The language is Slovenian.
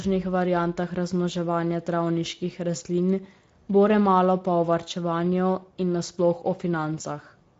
možnih variantah razmnoževanja travniških rastlin, bore malo pa o varčevanju in nasploh o financah.